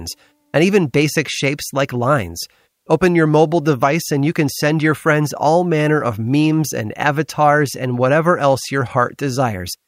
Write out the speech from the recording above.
and even basic shapes like lines. Open your mobile device and you can send your friends all manner of memes and avatars and whatever else your heart desires,